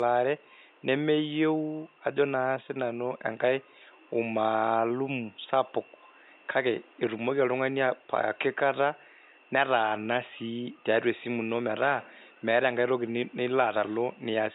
laare , nemeyieu ajo naa sinanu enkae umaalumu sapuk kake etumoki oltungani pooki kata netaana sii tiatua esimu ino metaa enkae toki nilo atalu aasie